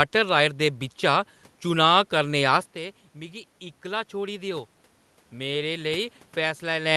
water ride दे बिच्चा चुनांऽ करने आस्तै मिगी इक्कला छोड़ी देओ, मेरे लेई फैसला